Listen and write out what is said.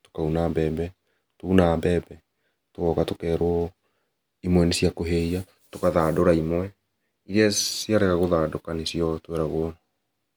mbembe, twaũna mbembe tũgoka tũkerwo ĩmwenĩ cĩakũhĩhia tũgathandũra ĩmwe irĩa ciarega gũthandũka nĩ cio tweragwo,